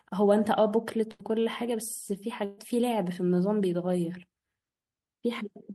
هو انت اه بوكلت وكل حاجة بس في حاجات في لعب في النظام بيتغير في حاجات